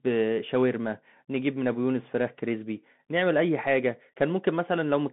آه، شاورما نجيب من ابو يونس فراخ كريسبي نعمل اي حاجة كان ممكن مثلا لو